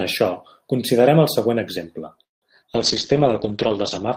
això, considerem el següent exemple: el sistema de control de